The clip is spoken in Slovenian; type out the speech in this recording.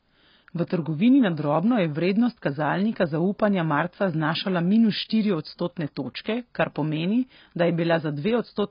V trgovini na drobno je vrednost kazalnika zaupanja marca znašala minus štiri odstotne točke, kar pomeni, da je bila za dve odstotni